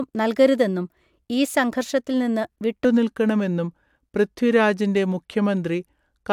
നൽകരുതെന്നും ഈ സംഘർഷത്തിൽ നിന്ന് വിട്ടുനിൽക്കണമെന്നും പൃഥ്വിരാജിൻ്റെ മുഖ്യമന്ത്രി